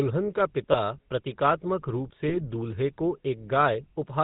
दुल्हन का पिता प्रतीकात्मक रूप से दूल्हे को एक गाय उपहार